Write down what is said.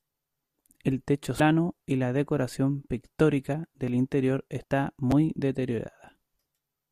El techo es plano y la decoración pictórica del interior está muy deteriorada.